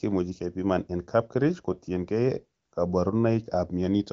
komuch kepiman en kapkerich kotiengei kaborunoik ab myonitok